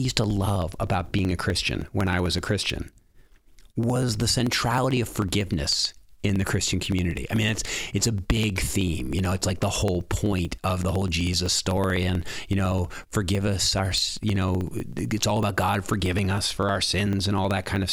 used to love about being a Christian when I was a Christian was the centrality of forgiveness in the Christian community. I mean, it's it's a big theme. You know, it's like the whole point of the whole Jesus story, and you know, forgive us our. You know, it's all about God forgiving us for our sins and all that kind of